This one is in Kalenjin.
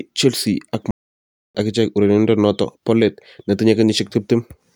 Chelsea ak akichek urerenindenoto bo let netinye kenyisiek tiptem